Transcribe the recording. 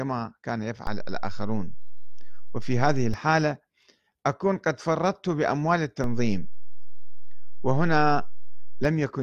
كما كان يفعل الآخرون وفي هذه الحالة أكون قد فرطت بأموال التنظيم وهنا لم يكن